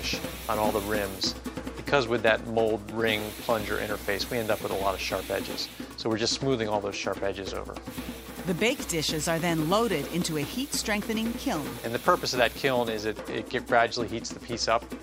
on all the rims. Because with that mold ring plunger interface, we end up with a lot of sharp edges. So we're just smoothing all those sharp edges over. The baked dishes are then loaded into a heat-strengthening kiln. And the purpose of that kiln is it, it gradually heats the piece up